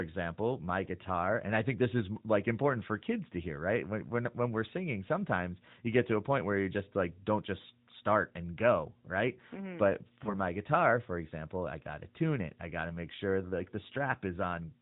example, my guitar, and I think this is like important for kids to hear, right? When, when, when we're singing, sometimes you get to a point where you just like don't just start and go, right? Mm-hmm. But for my guitar, for example, I gotta tune it. I gotta make sure like the strap is on,